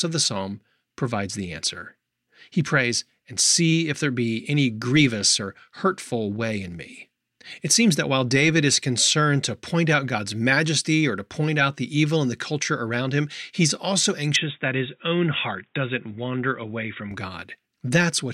of the psalm, provides the answer. He prays, and see if there be any grievous or hurtful way in me. It seems that while David is concerned to point out God's majesty or to point out the evil in the culture around him, he's also anxious that his own heart doesn't wander away from God. That's what